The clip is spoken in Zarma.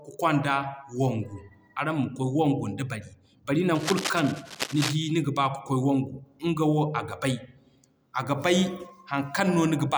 ka kwanda wangu, araŋ ma kwaay wangu nda Bari. Bari non kulu kaŋ ni di niga ba ka kwaay wangu, nga wo aga bay. Aga bay haŋ kaŋ no niga ba